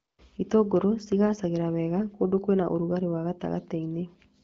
Itũngũrũ cigaacagĩra wega kũndũ kwĩna rũgarĩ wa gatagatĩ-inĩ